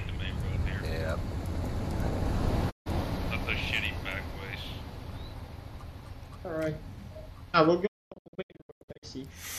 the main road here. Yeah. Not those shitty backways. Alright. Ah, we'll go on the main road, I see.